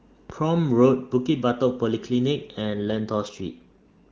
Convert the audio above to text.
Prome Road Bukit Batok Polyclinic and Lentor Street